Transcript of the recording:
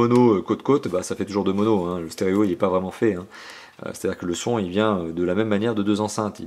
mono côte côte, bah, ça fait toujours deux mono. Hein. Le stéréo, il n'est pas vraiment fait. Hein. Euh, c'est-à-dire que le son, il vient euh, de la même manière de deux enceintes. Il